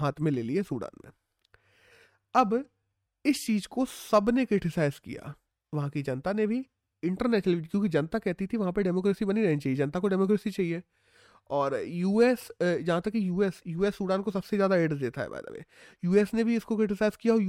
हाथ में ले ली है सूडान में अब इस चीज़ को सब ने क्रिटिसाइज किया वहाँ की जनता ने भी इंटरनेशनल क्योंकि जनता कहती थी वहाँ पर डेमोक्रेसी बनी रहनी चाहिए जनता को डेमोक्रेसी चाहिए और यूएस जहाँ तक कि यूएस यूएस सूडान को सबसे ज़्यादा एड्स देता है बाय द यूएस ने भी इसको क्रिटिसाइज़ किया और